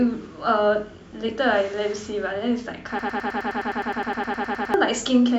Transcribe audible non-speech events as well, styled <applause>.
<noise> err later I let you see but then is like that kind like skincare